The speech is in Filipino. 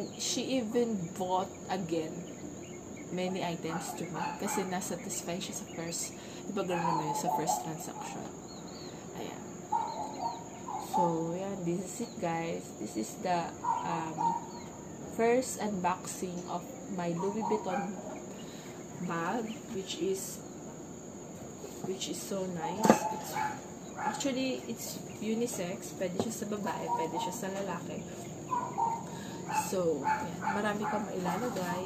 she even bought again many items to me kasi nasatisfy siya sa first, di ba ganun yun, sa first transaction. Ayan. So, yeah, this is it guys. This is the um, first unboxing of my Louis Vuitton bag which is which is so nice. It's, actually, it's unisex. Pwede siya sa babae, pwede siya sa lalaki So, yan. marami kang mailalagay